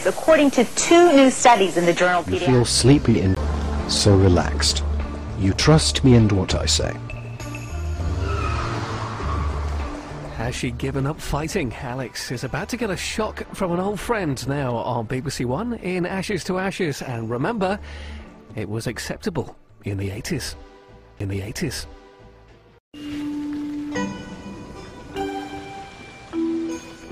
according to two new studies in the journal You feel sleepy and so relaxed. You trust me and what I say. Has she given up fighting? Alex is about to get a shock from an old friend now on BBC One in Ashes to Ashes. And remember, it was acceptable in the 80s.